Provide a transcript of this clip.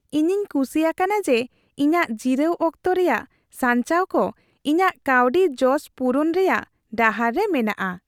ᱤᱧᱤᱧ ᱠᱩᱥᱤ ᱟᱠᱟᱱᱟ ᱡᱮ ᱤᱧᱟᱹᱜ ᱡᱤᱨᱟᱹᱣ ᱚᱠᱛᱚ ᱨᱮᱭᱟᱜ ᱥᱟᱧᱪᱟᱣ ᱠᱚ ᱤᱧᱟᱹᱜ ᱠᱟᱹᱣᱰᱤ ᱡᱚᱥ ᱯᱩᱨᱩᱱ ᱨᱮᱭᱟᱜ ᱰᱟᱦᱟᱨ ᱨᱮ ᱢᱮᱱᱟᱜᱼᱟ ᱾